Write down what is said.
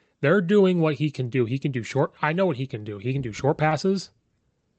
they're doing what he can do. He can do short. I know what he can do. He can do short passes.